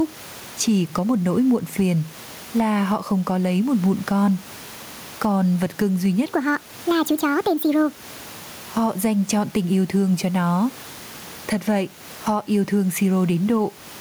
chỉ có một nỗi muộn phiền là họ không có lấy một mụn con. Còn vật cưng duy nhất của họ là chú chó tên Siro. Họ dành chọn tình yêu thương cho nó. Thật vậy, họ yêu thương Siro đến độ,